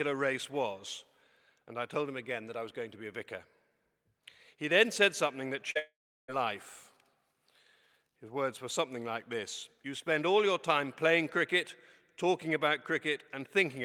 race was, and I told him again that I was going to be a vicar. He then said something that changed life. His words were something like this You spend all your time playing cricket, talking about cricket, and thinking